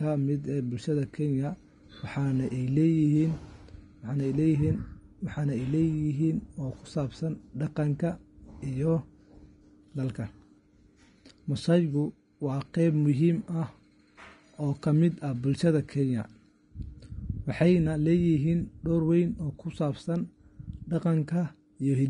ka mid ah bulshada Kenya, waxayna leeyihiin door weyn oo ku saabsan dhaqanka iyo